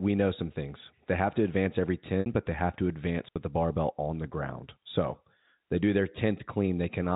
we know some things. They have to advance every 10, but they have to advance with the barbell on the ground. So they do their 10th clean. They cannot